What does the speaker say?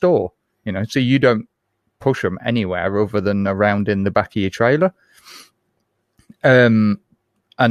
store. You know, so you don't push them anywhere other than around in the back of your trailer. Um, and